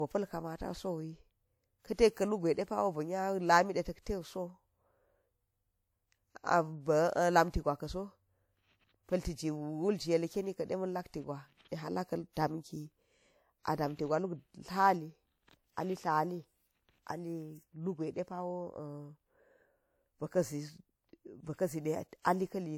ba pal kamato sou yi ka te kalugure de pawo ba̱ nya lami de tale tai u so a bi lam ti gwa ka so pa̱l ti fi wul gi ti kan, ka̱ de man llakti gwa, hal a ka danki a dam ti gwa luk tlal, a li tlali a li lugwe de pawo, bika, bika̱ zi de a li ka li